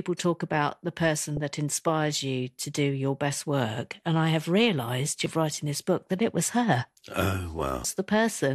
people talk about the person that inspires you to do your best work. And I have realized of writing this book that it was her. Oh, wow. the person